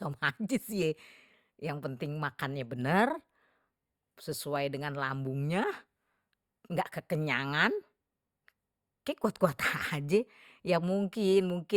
sama aje ye, yang penting makannya bener sesuai dengan lambungnya nggak kekenyangan, kayaknye kuat kuat aje, ya mungkin mungkin